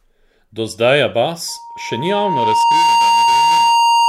Do zdaj Abas še ni javno razkril nobenega imena.